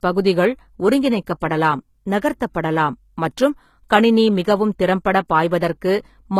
பகுதிகள் ஒருங்கிணைக்கப்படலாம், நகர்த்தப்படலாம் மற்றும் கணினி மிகவும் திறம்பட பாய்வதற்கு